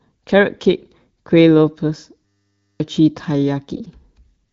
Carrot Cake Kueh Lopes Mochi Taiyaki